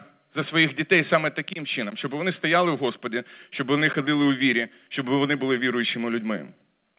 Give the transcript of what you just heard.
за своїх дітей саме таким чином, щоб вони стояли в Господі, щоб вони ходили у вірі, щоб вони були віруючими людьми.